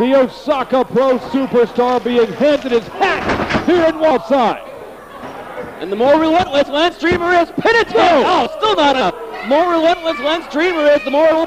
The Osaka Pro Superstar being handed his hat here in Wildside. And the more relentless Lance Dreamer is, penetrates. Oh, still not enough. More relentless Lance Dreamer is, the more it will